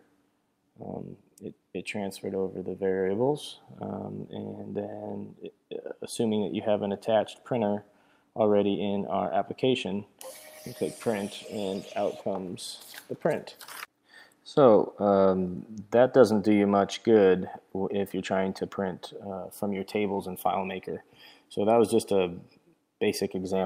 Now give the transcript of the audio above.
um, it, it transferred over the variables. Um, and then it, uh, assuming that you have an attached printer already in our application, you click print and out comes the print. So um, that doesn't do you much good if you're trying to print uh, from your tables in FileMaker. So that was just a basic example.